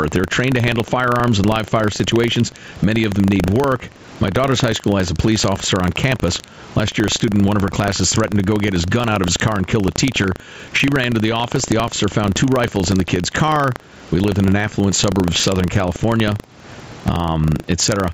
They're trained to handle firearms and live fire situations. Many of them need work. My daughter's high school has a police officer on campus. Last year, a student in one of her classes threatened to go get his gun out of his car and kill the teacher. She ran to the office. The officer found two rifles in the kid's car. We live in an affluent suburb of Southern California um, etc.